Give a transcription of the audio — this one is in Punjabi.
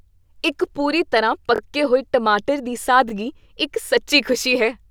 ਇੱਕ ਪੂਰੀ ਤਰ੍ਹਾਂ ਪੱਕੇ ਹੋਏ ਟਮਾਟਰ ਦੀ ਸਾਦਗੀ ਇੱਕ ਸੱਚੀ ਖੁਸ਼ੀ ਹੈ।